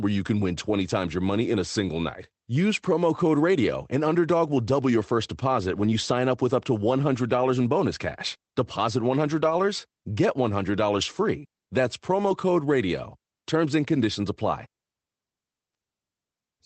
where you can win 20 times your money in a single night. Use promo code RADIO, and Underdog will double your first deposit when you sign up with up to $100 in bonus cash. Deposit $100, get $100 free. That's promo code RADIO. Terms and conditions apply.